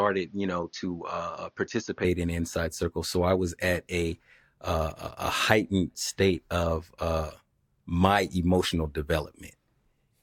started, you know, to uh, participate in Inside Circle. So I was at a, uh, a heightened state of uh, my emotional development